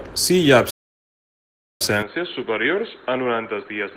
si hi ha absències superiors a noranta dies l'any.